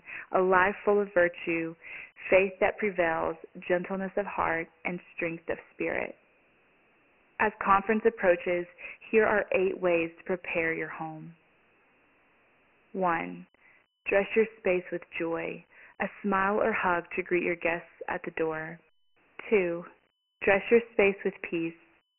a life full of virtue, faith that prevails, gentleness of heart, and strength of spirit. As conference approaches, here are eight ways to prepare your home. One, dress your space with joy, a smile or hug to greet your guests at the door. Two, dress your space with peace.